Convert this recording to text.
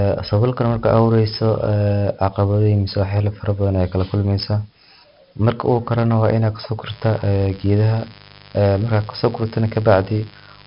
sabulkana marki u horeyso ee caqabadhoyin mase wax fara bathan aya kala kulmeysaa, marku karana waa ini kaso gurtaa gedahaa, marka kasogurtana kabacdii,